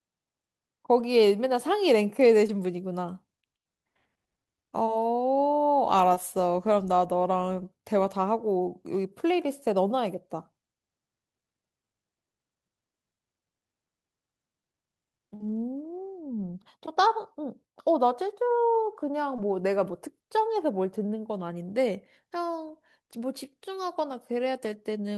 거기에 맨날 상위 랭크에 되신 분이구나. 어, 알았어. 그럼 나 너랑 대화 다 하고 여기 플레이리스트에 넣어놔야겠다. 음, 또 다른, 음, 어, 나 제주 그냥 뭐 내가 뭐 특정해서 뭘 듣는 건 아닌데, 그냥 뭐 집중하거나 그래야 될 때는